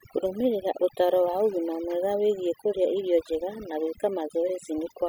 Kũrũmĩrĩra ũtaaro wa ũgima mwega wĩgiĩ kũrĩa irio njega na gwĩka mazoezi ni kwa